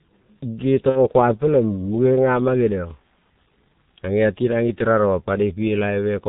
ging togo kuan pelen munge genia ma genion, mangeon nanan ni terarono ta genion mune banoi ima